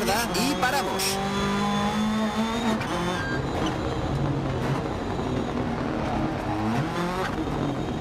y paramos.